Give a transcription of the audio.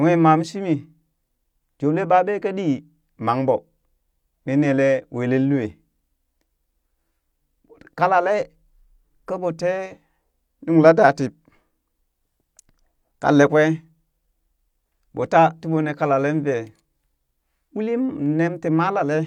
Nunghi mam shimii jubli ɓaa ɓee kaa ɗii mang ɓoo min nelee welee loo. Kalale ka ɓoo te nuŋ laa da tib kalle kwee ɓoo tee tiɓoo nee kalalen vee, uli nem tii malale